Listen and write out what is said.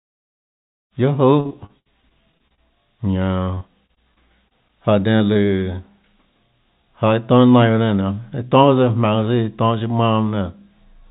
nenè